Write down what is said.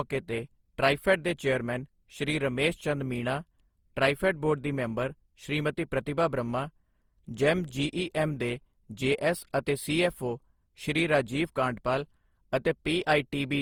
ਮੌਕੇ ਤੇ ਟ੍ਰਾਈਫੈੱਡ ਦੇ ਚੇਅਰਮੈਨ ਸ਼੍ਰੀ ਰਮੇਸ਼ ਚੰਦ ਮੀਣਾ, ਟ੍ਰਾਈਫੈੱਡ ਬੋਰਡ ਦੀ ਮੈਂਬਰ ਸ਼੍ਰੀਮਤੀ ਪ੍ਰਤਿਭਾ ਬ੍ਰਹਮਾ, ਜੈੱਮ ਜੀਈਐੱਮ ਦੇ ਜੇਐੱਸ ਅਤੇ ਸੀਐੱਫਓ ਸ਼੍ਰੀ ਰਾਜੀਵ ਕਾਂਡਪਾਲ ਅਤੇ ਪੀਆਈਬੀ